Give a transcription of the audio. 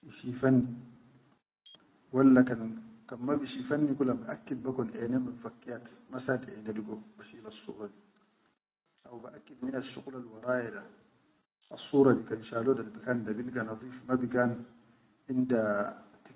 walla kan ma bishifanni kula biʼakid be kon kan eni mufakkiyat ba sad eni digo ba shi lal sura di, haw baʼakid minal shuqula wa raya da, asura di kan shalo al bikan bilga nadif ma bikan inda